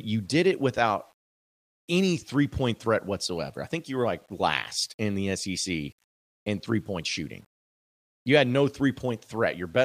you did it without any three point threat whatsoever. I think you were like last in the SEC in three point shooting you had no three point threat. Your best